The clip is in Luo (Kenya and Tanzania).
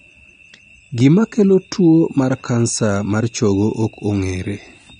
Gima kelo tuwo mar kansa mar chogo ok ong'ere.